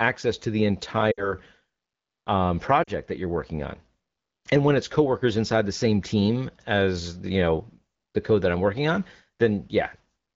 access to the entire um, project that you're working on and when it's coworkers inside the same team as you know the code that i'm working on then yeah